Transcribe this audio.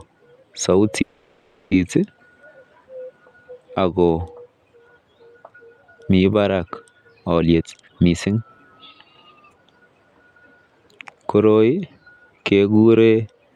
souti tii ako mii barak oliet missing, koroi kekuren